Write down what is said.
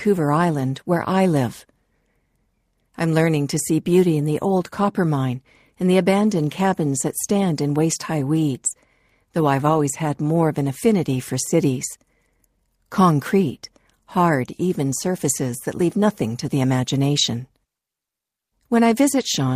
Vancouver Island, where I live. I'm learning to see beauty in the old copper mine, and the abandoned cabins that stand in waist high weeds, though I've always had more of an affinity for cities. Concrete, hard, even surfaces that leave nothing to the imagination. When I visit Sean,